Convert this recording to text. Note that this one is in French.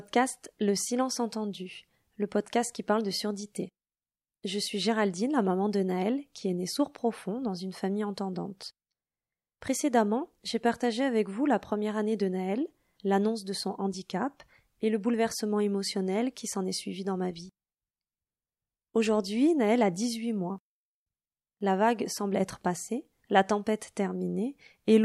podcast Le silence entendu, le podcast qui parle de surdité. Je suis Géraldine, la maman de Naël, qui est née sourd profond dans une famille entendante. Précédemment, j'ai partagé avec vous la première année de Naël, l'annonce de son handicap et le bouleversement émotionnel qui s'en est suivi dans ma vie. Aujourd'hui, Naël a 18 mois. La vague semble être passée, la tempête terminée et